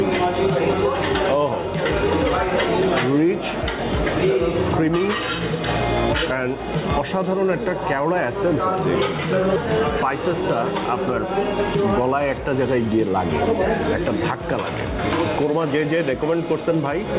O rich creamy and অসাধারণ একটা কেওড়া অ্যাসেন্স আছে স্পাইসেসটা আপনার গলায় একটা জায়গায় গিয়ে লাগে একটা ধাক্কা লাগে কোরমা যে যে রেকমেন্ড করছেন ভাই